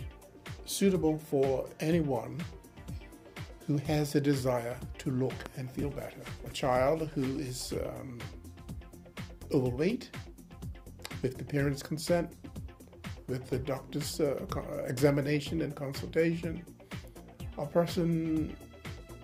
suitable for anyone who has a desire to look and feel better. A child who is um, overweight, with the parents' consent, with the doctor's uh, examination and consultation, a person